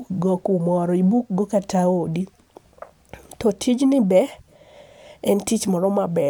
ibukgo kumoro, ibukgo kata odi, to tijni be, en tich moro maber